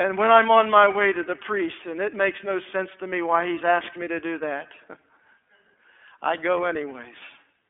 And when I'm on my way to the priest, and it makes no sense to me why he's asked me to do that, I go anyways.